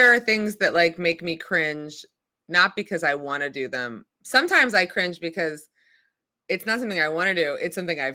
there are things that like make me cringe, not because I want to do them. Sometimes I cringe because it's not something I want to do, it's something I've